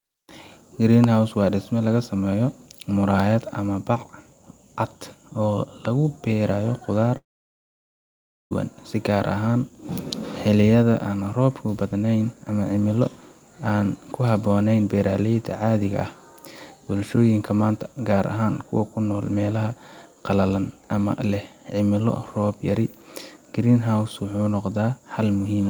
Greenhouse waa dhisme laga sameeyo muraayad ama bac cad oo lagu beero khudaar duwan, si gaar ah xilliyada aan roobku badnayn ama cimilo aan ku habboonayn beeraleyda caadiga ah. Bulshooyinka maanta, gaar ahaan kuwa ku nool meelaha qalalan ama leh cimilo roob yari ah, Greenhouse wuxuu noqday xal muhiim